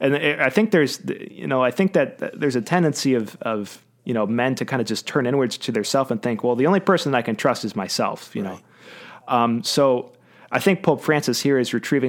and I think there's you know I think that there's a tendency of of you know men to kind of just turn inwards to themselves and think well the only person I can trust is myself you right. know um, so I think Pope Francis here is retrieving